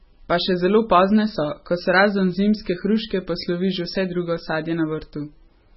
Pa še zelo pozne so, ko se razen zimske hruške poslovi že vse drugo sadje na vrtu!